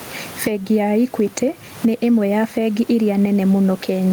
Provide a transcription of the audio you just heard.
Bengi ya Equity nĩ ĩmwe ya bengi iria nene mũno Kenya.